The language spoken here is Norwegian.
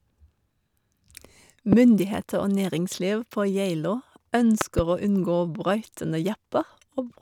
Myndigheter og næringsliv på Geilo ønsker å unngå brautende japper og